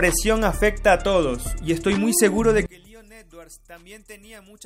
presión afecta a todos y estoy muy seguro de que Leon Edwards también tenía mucha